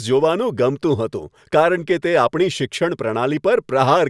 જોવાનું ગમતું હતું કારણ કે તે આપણી શિક્ષણ પ્રણાલી પર પ્રહાર